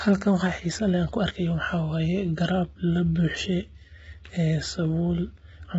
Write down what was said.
Halkan waxa xiisa leh an ku arkayo waxa waye garaab labuucshe sabul, ama